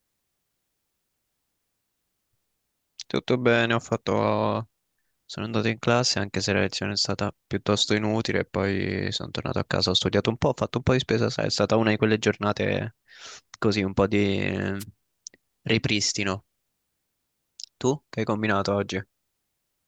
Tutto bene, ho fatto... sono andato in classe anche se la lezione è stata piuttosto inutile, e poi sono tornato a casa, ho studiato un po', ho fatto un po' di spesa, sai, è stata una di quelle giornate così, un po' di eh, ripristino. Tu che hai combinato oggi?